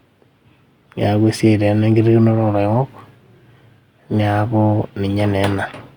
neku esiai taa ena enkirrikinoto oloing'ok niaku ninye naa ena